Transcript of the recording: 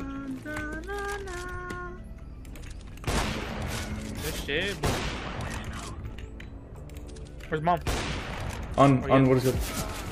This shit, boy. Where's mom? On, oh, on, yeah. what is it?